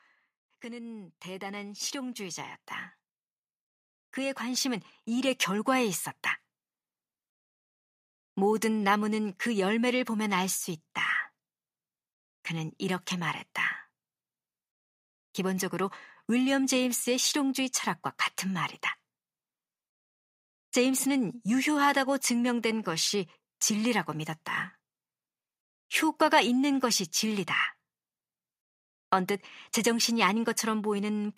그는 대단한 실용주의자였다. 그의 관심은 일의 결과에 있었다. 모든 나무는 그 열매를 보면 알 수 있다. 그는 이렇게 말했다. 기본적으로 윌리엄 제임스의 실용주의 철학과 같은 말이다. 제임스는 유효하다고 증명된 것이 진리라고 믿었다. 효과가 있는 것이 진리다. 언뜻 제정신이 아닌 것처럼 보이는